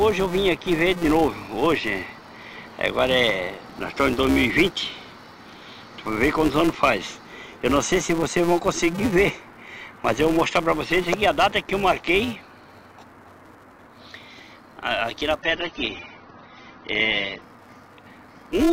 hoje eu vim aqui ver de novo. Hoje, é, agora é... Nós estamos em 2020. Ver quantos anos faz. Eu não sei se vocês vão conseguir ver. Mas eu vou mostrar para vocês aqui a data que eu marquei. Aqui na pedra aqui. É 1